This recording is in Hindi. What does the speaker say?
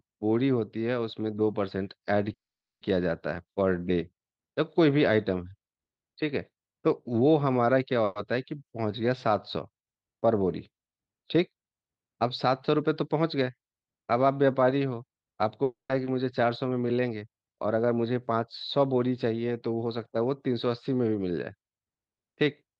बोरी होती है उसमें दो परसेंट ऐड किया जाता है पर डे या कोई भी आइटम है ठीक है तो वो हमारा क्या होता है कि पहुंच गया सात सौ पर बोरी ठीक अब सात सौ रुपये तो पहुंच गए अब आप व्यापारी हो आपको है कि मुझे चार सौ में मिलेंगे और अगर मुझे पाँच सौ बोरी चाहिए तो वो हो सकता है वो तीन सौ अस्सी में भी मिल जाए ठीक